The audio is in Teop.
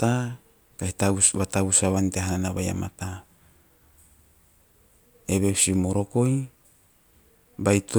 mata kahi tavus. kahi vatavus avan tea hanana vai a mata eve o si moroke ei baitono